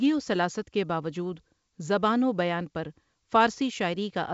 و سلاست کے باوجود زبان و بیان پر فارسی شاعری کا